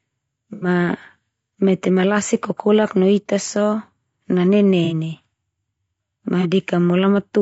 Ma mete ma Lasik kokolak no ita so, na nenene ma deka mo Lamatuak